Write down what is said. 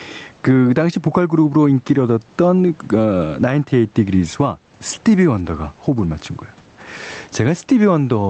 그 당시 보컬 그룹으로 인기를 얻었던 그, 어, 98 Degrees와 스티비 원더가 호흡을 맞춘 거예요. 제가 스티비 원더를